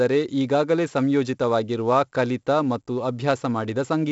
ಈಗಾಗಲೇ ಸಂಯೋಜಿತವಾಗಿರುವ, ಕಲಿತ, ಮತ್ತು ಅಭ್ಯಾಸ ಮಾಡಿದ